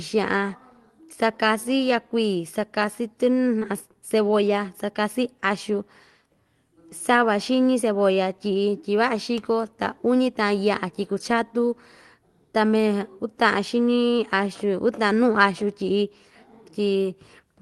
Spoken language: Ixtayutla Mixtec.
xaꞌan sakasɨn yaꞌa kui sakasɨn tɨn cebolla sakasɨn axu sava xiñi cebolla tyiꞌi tyi vaꞌa xiko ta uñi taꞌan yaꞌa tyi kuchatu ta mee utaꞌan xiñi axu utaꞌan nuꞌu axu tyiꞌi tyi